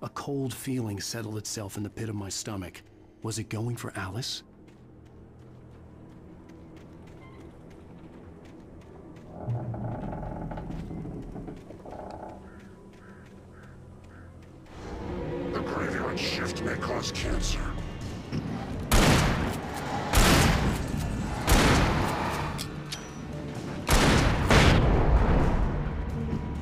A cold feeling settled itself in the pit of my stomach. Was it going for Alice? The graveyard shift may cause cancer.